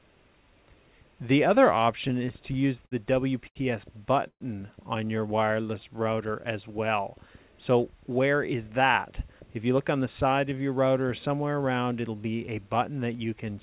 The other option is to use the WPS button on your wireless router as well. So where is that? If you look on the side of your router somewhere around, it'll be a button that you can